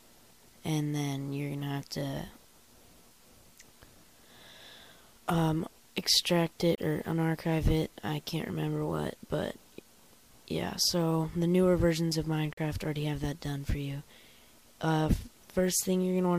and then you're going to have to um, extract it or unarchive it. I can't remember what, but yeah, so the newer versions of Minecraft already have that done for you uh, first thing you're going to want